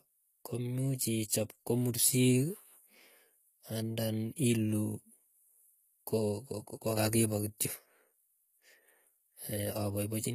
koimuuch ichop mursiik, andan iluu ko kokakipoo kityok apaipachinii